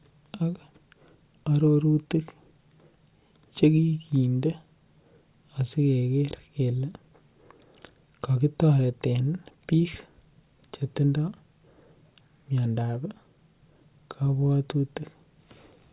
ak aroritik che kikinde asikeger kele kakitoreten biik chetindo miondab kabwatutik.